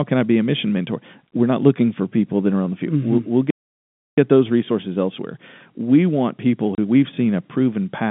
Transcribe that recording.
can I be a mission mentor? We're not looking for people that are on the field. Mm-hmm. We'll, we'll, get those resources elsewhere. We want people who we've seen a proven